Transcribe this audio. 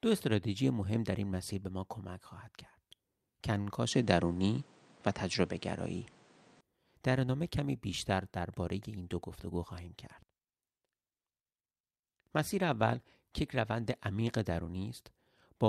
دو استراتژی مهم در این مسیر به ما کمک خواهد کرد. کنکاش درونی و تجربه گرایی. در ادامه کمی بیشتر درباره این دو گفتگو خواهیم کرد. مسیر اول که یک روند عمیق درونی است با